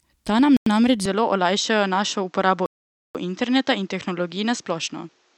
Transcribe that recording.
Ta nam namreč zelo olajšajo našo uporabo interneta in tehnologij na splošno.